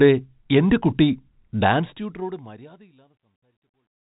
എന്റെ കുട്ടി ഡാൻസ് ട്യൂട്ടറോട് മര്യാദയില്ലാതെ സംസാരിച്ചപ്പോൾ